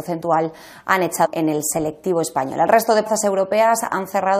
porcentual, han echado en el selectivo español. El resto de plazas europeas han cerrado